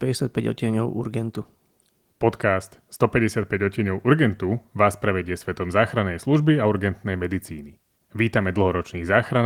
155 oteňov Urgentu. Podcast 155 oteňov Urgentu vás prevedie svetom záchrannej služby a urgentnej medicíny. Vítame dlhoročných